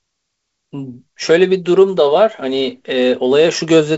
Şöyle bir durum da var. Hani e, olaya şu gözle